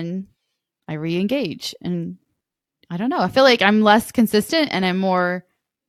then I re engage. And I don't know. I feel like I'm less consistent and I'm more